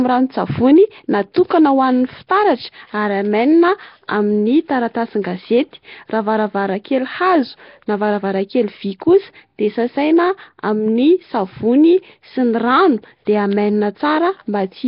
amin'ny ranon-tsavony natokana ho an'ny fitaratra. Ary amainina amin'ny taratasin-gazety. Raha varavaran-kely hazo na varavaran-kely vy kosa de sasaina amin'ny savony sy ny rano. De amainina tsara mba tsy